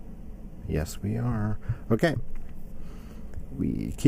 Yes, we are. Okay. We keep